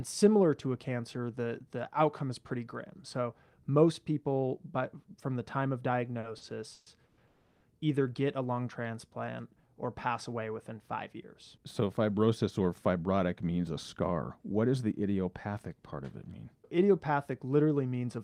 similar to a cancer, the, the outcome is pretty grim. So, most people by, from the time of diagnosis either get a lung transplant or pass away within five years. So, fibrosis or fibrotic means a scar. What does the idiopathic part of it mean? Idiopathic literally means of